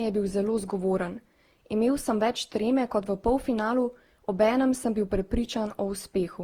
je bil zelo zgovoren: "Imel sem več treme kot v polfinalu, obenem sem bil prepričan o uspehu.